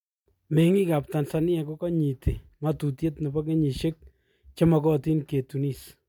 Meng'iik ab Tanzania ko ganyiiti ng'atutiet nebo kenyishek che magatiin ketunis